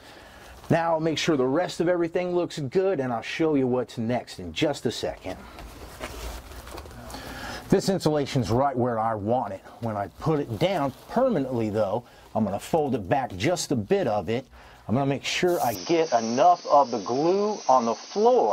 Now I'll make sure the rest of everything looks good and I'll show you what's next in just a second. This insulation's right where I want it. When I put it down permanently though, I'm gonna fold it back just a bit of it. I'm gonna make sure I get enough of the glue on the floor,